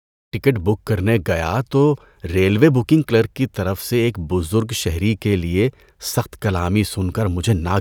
کا ticket book کرنے گیا تو ریلوے بکنگ کلرک کی طرف سے ایک بزرگ شہری کے لیے سخت کلامی سن کر مجھے